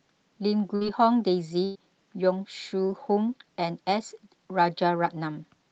Lim Quee Hong Daisy Yong Shu Hoong and S Rajaratnam